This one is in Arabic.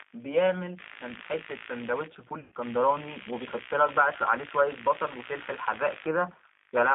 بيعمل سن- حتة سندوتش فول اسكندراني وبيحط لك بقى شو- عليه شوية بصل وفلفل حراق كده يا